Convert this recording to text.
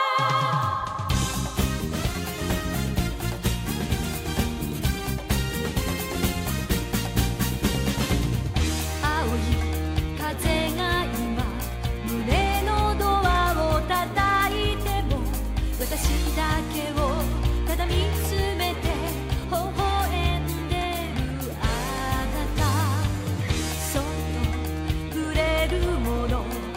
なれ